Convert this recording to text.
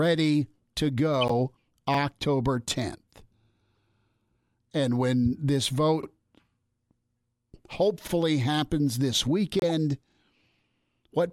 ready to go October 10th. And when this vote hopefully happens this weekend. What